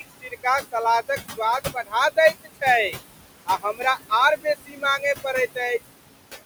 सिरका सलादक स्वाद बढ़ा दैत छैक आ हमरा आर बेसी माङ्गय पड़ैत अछि।